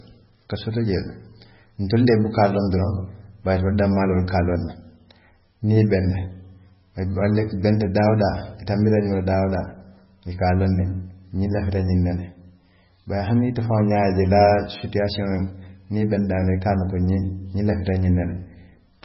ka soto jee le, ntelu le buka a loŋ doroŋ bari itelu danmaalu wolu ka a loŋ ne, niŋ i benta,-------- benta daa woo daa, i tanbita ñoŋ na daa woo daa, i ka a loŋ ne ñiŋ lafita ñiŋ na le, bari hani ite faŋo ye a je, i la sitiyasiŋo niŋ i benta damiŋ, i ka a loŋ ne ko ñiŋ, ñiŋ lafita ñiŋ na le